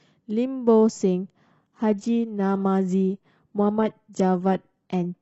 Lim Bo Seng Haji Namazie Mohd Javad and